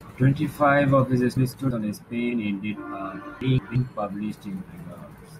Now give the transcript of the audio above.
Twenty five of his stories on Spain ended up being published in Regards.